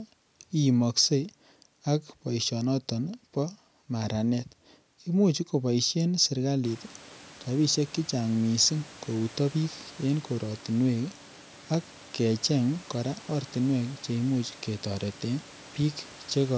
imokse ak boisionoto bo maranet. Imuch koboisien serkalit rapisiek che chang mising kouto biik en koratinwek ak kecheng kora ortinwek che imuch ketoreten biik che